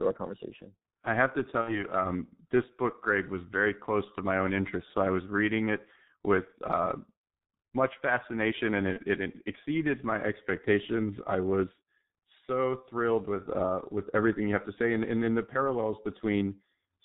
to our conversation. I have to tell um, this book, Greg, was very close to my own interests. So I was reading it with uh, much fascination and it, it, exceeded my expectations. I was so thrilled with uh, with everything you have to say and, and in the parallels between